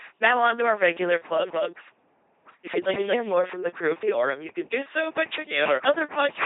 Now, on to our regular plugs. If you'd like to hear more from the crew of the Orem, you can do so by checking out our other